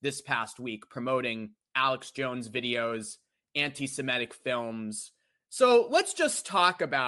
this past week, promoting Alex Jones videos, anti Semitic films, so let's just talk about